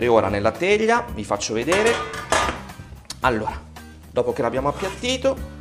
ora nella teglia, vi faccio vedere. Allora, dopo che l'abbiamo appiattito,